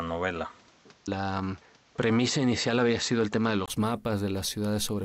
novela? La mm, premisa inicial había sido el tema de los mapas, de las ciudades